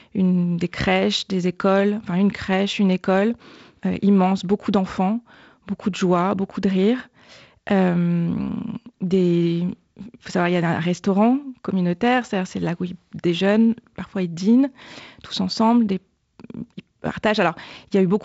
une, des crèches, des écoles, enfin une crèche, une école immense, beaucoup d'enfants, beaucoup de joie, beaucoup de rire, des il faut savoir, il y a un restaurant communautaire, c'est-à-dire c'est là où ils déjeunent, parfois ils dînent tous ensemble, ils partagent. Alors, il y a eu beaucoup